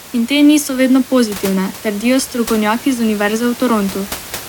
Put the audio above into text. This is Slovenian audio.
In te niso vedno pozitivne, trdijo strokovnjaki z univerze v Torontu.